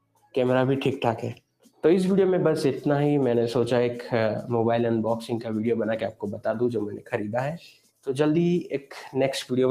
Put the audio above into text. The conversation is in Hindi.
कैमरा भी ठीक ठाक है तो इस वीडियो में बस इतना ही मैंने सोचा एक मोबाइल अनबॉक्सिंग का वीडियो बना के आपको बता दूँ जो मैंने ख़रीदा है तो जल्दी एक नेक्स्ट वीडियो